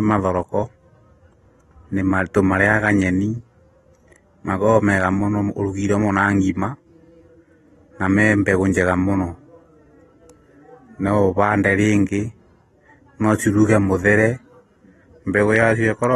mathoroko nĩtũmarĩaga nyeni, makorogo mega mũno ũrugĩrwo mũno na ngima, na me mbegũ njega mũno no ũvaande ringĩ no ciruge mũthere mbeũ yacio ĩkorogo